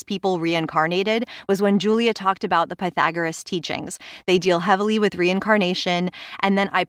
people reincarnated was when Julia talked about the Pythagoras teachings. They deal heavily with reincarnation. And then I